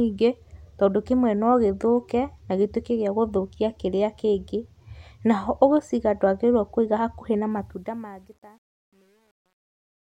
nyingĩ tondũ kĩmwe no gĩthũke na gĩtuĩke gĩa gũthũkia kĩrĩa kĩngĩ, naho ũgĩciga ndwagĩrĩirwo kũiga hakuhĩ na matunda mangĩ ta mĩembe,